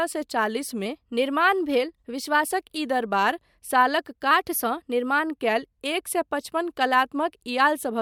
सए चालिस मे निर्माण भेल विश्वासक ई दरबार सालक काठसँ निर्माण कयल एक सए पचपन कलात्मक झ्यालसभक